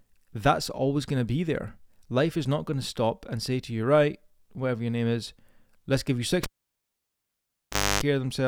that's always going to be there. Life is not going to stop and say to you, right, whatever your name is, let's give you six care of